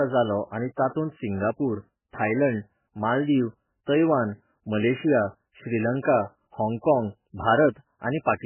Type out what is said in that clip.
जालो आनी तातूंत Singapore, Thailand, Maldives, Taiwan, Malaysia, Sri Lanka, हाँगकाँग, भारत, आनी